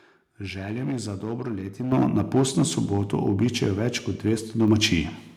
Z željami za dobro letino na pustno soboto obiščejo več kot dvesto domačij.